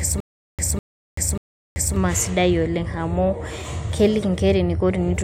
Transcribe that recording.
enkisuma enkisuma sidai oleng amu keliki nkera eniko tenitumia